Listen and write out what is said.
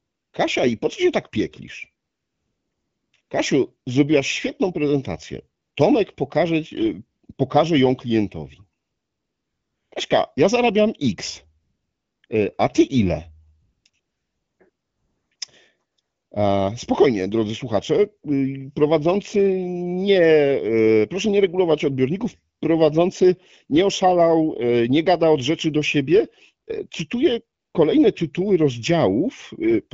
Kasia, i po co się tak pieklisz? Kasiu, zrobiłaś świetną prezentację. Tomek pokaże, y, pokaże ją klientowi. Kaśka, ja zarabiam X. Y, a ty ile? E, spokojnie, drodzy słuchacze, y, prowadzący nie, y, proszę nie regulować odbiorników, prowadzący nie oszalał, y, nie gada od rzeczy do siebie. E, cytuję kolejne tytuły rozdziałów